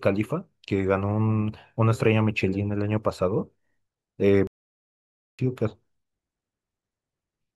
Califa, que ganó un- una estrella Michelin el año pasado. Eh, negocio que